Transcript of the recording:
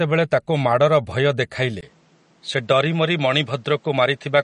ଯେତେବେଳେ ତାକୁ ମାଡ଼ର ଭୟ ଦେଖାଇଲେ, ସେ ଡରିମରି ମଣିଭଦ୍ରକୁ ମାରିଥିବା